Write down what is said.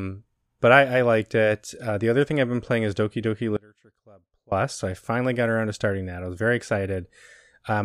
um but I, I liked it. Uh, the other thing I've been playing is Doki Doki Plus. So I finally got around to starting that. I was very excited. Um,